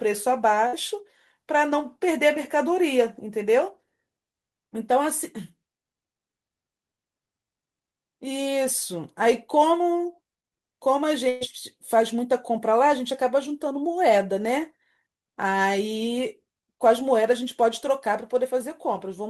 preço abaixo para não perder a mercadoria, entendeu? Então, assim, isso. Aí, como, como a gente faz muita compra lá, a gente acaba juntando moeda, né? Aí, com as moedas, a gente pode trocar para poder fazer compras. Vamos